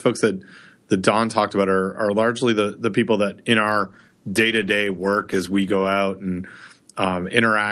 folks that that Don talked about are are largely the the people that in our day to day work as we go out and um, interact